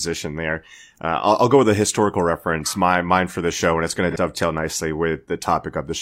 transition there. Uh, I'll, I'll, go with a historical reference, my mine for the show, and it's going dovetail nicely with the topic of the